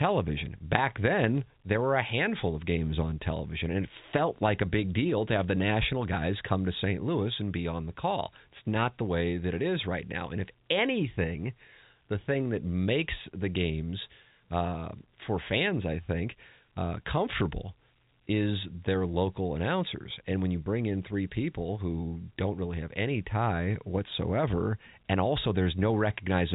television. Back then, there were a handful of games on television, and it felt like a big deal to have the national guys come to St. Louis and be on the call. It's not the way that it is right now. And if anything, the thing that makes the games uh, for fans, I think, uh, comfortable is their local announcers. And when you bring in three people who don't really have any tie whatsoever, and also there's no recognizability